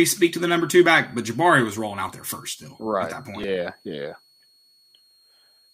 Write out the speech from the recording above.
speak to the number two back, but Jabari was rolling out there first still. Right. At that point. Yeah, yeah.